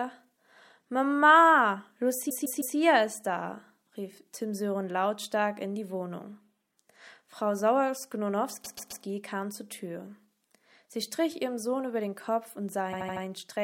Mama, Lucia ist da rief Tim Sören lautstark in die Wohnung. Frau Sauers-Gnonowski kam zur Tür. Sie strich ihrem Sohn über den Kopf und sah ihn streng